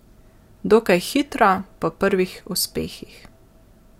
Dokaj hitro, po prvih uspehih.